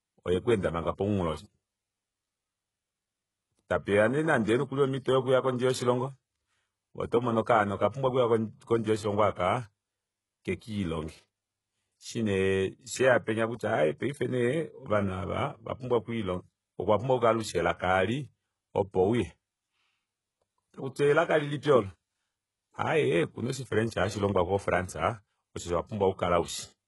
oyekweenda manga pomunghulo osho tapeya nee nande omito yokuya kondje yoshilongo ove otomono okaana okapumbwa okuya kondje yoshilongo aaka kekiilonge eshi nee sheya penya kutya owapumbwa okukala ushi elaka aali opo uye kutya elaka lilipi oolo aaye opena oshi french hashilongwa ko france osho owapumbwa okukala ushishi